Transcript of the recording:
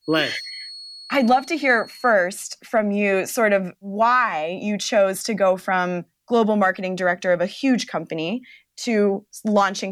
let's. I'd love to hear first from you sort of why you chose to go from global marketing director of a huge company to launching